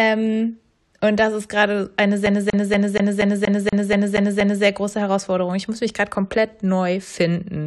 Ähm, und das ist gerade eine sehr große Herausforderung. Ich muss mich gerade komplett neu finden.